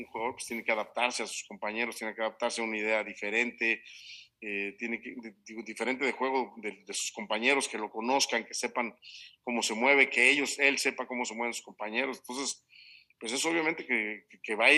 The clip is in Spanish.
jugador pues, tiene que adaptarse a sus compañeros, tiene que adaptarse a una idea diferente, tiene que, diferente de juego de, de, sus compañeros, que lo conozcan, que sepan cómo se mueve, que ellos, él sepa cómo se mueven sus compañeros. Entonces, pues es obviamente que, va a